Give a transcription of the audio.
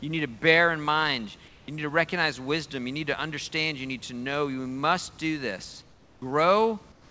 You need to bear in mind. You need to recognize wisdom. You need to understand. You need to know. You must do this. Grow